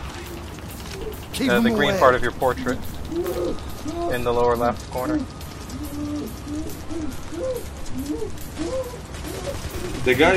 Uh, the green away. part of your portrait in the lower left corner. The guy